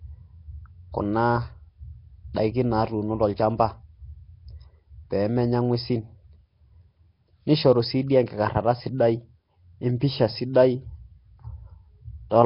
kuna daikin natuuno tolchamba pee menya ng'uesi, nishoru sii dii enkikarata sidai empisha sidai too